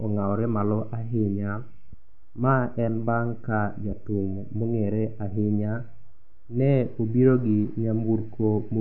ong'awore malo ahinya. Ma en bang' ka jathum mong'ere ahinya ne obiro gi nyamburko